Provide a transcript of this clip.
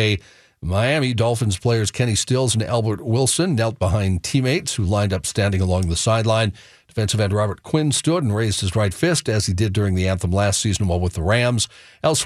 pay. Miami Dolphins players Kenny Stills and Albert Wilson knelt behind teammates who lined up standing along the sideline. Defensive end Robert Quinn stood and raised his right fist as he did during the anthem last season while with the Rams. Elsewhere,